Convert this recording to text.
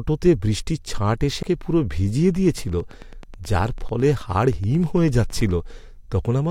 অটোতে বৃষ্টির ছাঁট এসে আমাকে পুরো ভিজিয়ে দিয়েছিল, যার ফলে হাড় হিম হয়ে যাচ্ছিল, তখন আমার